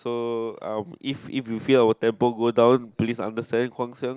so um if if you feel out tempo go down please understand Guang-Xiang